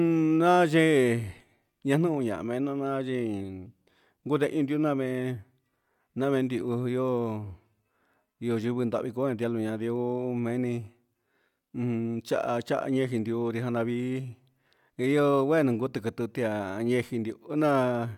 nayee nanu ñamee nama yii gundehe gunamee namedihu yoo ñivɨ ndahvi cuendali ya ndioo mee ni chaha chaha ñe ndioo ñiji vii